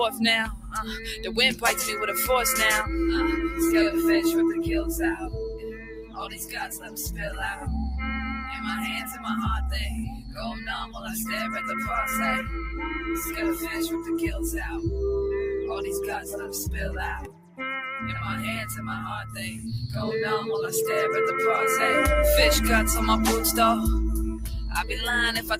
wharf now. Uh, the wind bites me with a force now. Uh, scale the fish, rip the gills out. bars, hey. Fish guts on my boots, though. I'd be lying if I